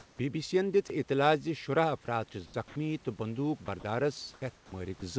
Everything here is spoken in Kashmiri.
بی بی سی یَن دِژ اطلاع زِ شُراہ افراد چھِ زخمی، تہٕ بندوٗق بردارَس ہٮ۪تھ مٲرِکھ